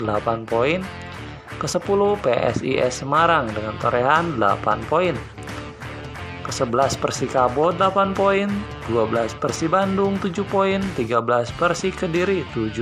8 poin, ke-10 PSIS Semarang dengan torehan 8 poin, ke-11 Persikabo 8 poin, 12 Persi Bandung 7 poin, 13 Persi Kediri 7